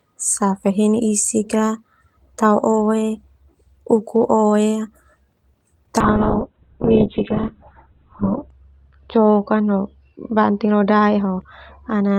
safe isik uku oe tao leo mejik cok banting leo dae ana